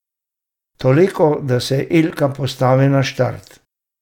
Toliko da se Ilka postavi na štart.